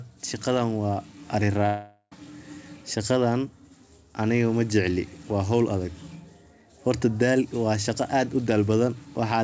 shaqadan waa ari shaqadan waa aniga majecli waa hol adhag horta washaqa aaad udal badan